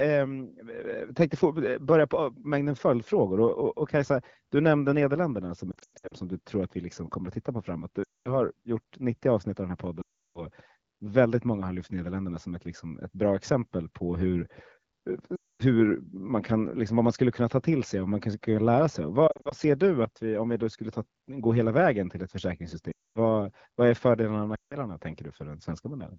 eh, tänkte få börja på mängden följdfrågor. Och, och, och Kajsa, du nämnde Nederländerna som ett system som du tror att vi liksom kommer att titta på framåt. har gjort 90 avsnitt av den här podden väldigt många har lyft Nederländerna som ett, liksom, ett bra exempel på hur hur man kan, liksom vad man skulle kunna ta till sig och man kanske kan lära sig. Vad, vad, ser du att vi, om vi då skulle ta, gå hela vägen till ett försäkringssystem, vad, vad är fördelarna och nackdelarna tänker du för den svenska modellen?